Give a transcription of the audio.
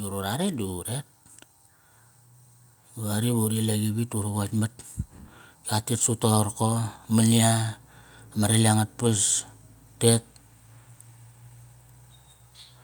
aiyut ut are di uret. Va qari va urilak ivit, uru votkmat, qa tet sa ut toqorko, mani a, ma rale angat pas. Utet